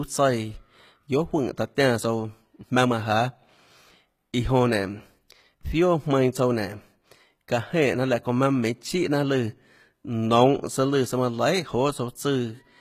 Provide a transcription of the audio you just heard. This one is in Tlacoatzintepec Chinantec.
tsaíã guiohà juønè taã tiánã tsouã maønâ manã jáâ iã onã nénå zioà jmainã tsouã nénå çaã jeè jnanà laå çónhã mønâ minhå chíhà jnanà lùã nounhå søã lùnã søã manã laihà johê tsouã tsùã